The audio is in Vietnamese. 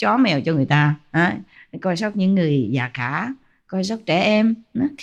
chó mèo cho người ta à, coi sóc những người già cả coi sóc trẻ em nó